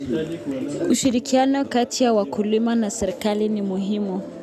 . Ushirikiano kati ya wakulima na serikali ni muhimu.